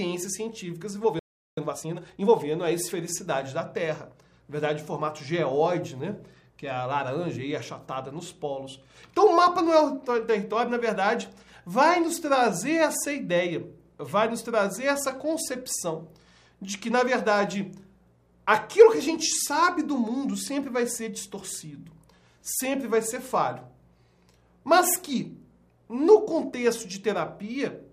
evidências científicas envolvendo vacina, envolvendo a esfericidade da Terra. Na verdade, formato geóide, né? que é a laranja e achatada nos polos. Então o mapa não é o território, na verdade, vai nos trazer essa ideia, vai nos trazer essa concepção de que, na verdade, aquilo que a gente sabe do mundo sempre vai ser distorcido, sempre vai ser falho. Mas que, no contexto de terapia,